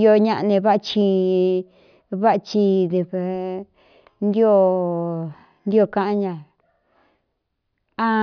ñaꞌa ne váꞌáci váꞌachid nntío kaꞌán ña